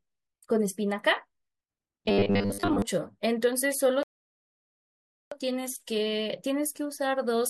con espinaca. Eh, me gusta mucho. Entonces solo tienes que, tienes que usar dos